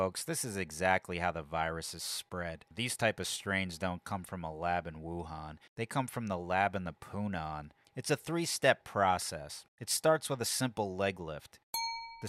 folks, this is exactly how the virus is spread. These type of strains don't come from a lab in Wuhan. They come from the lab in the Punan. It's a three-step process. It starts with a simple leg lift. The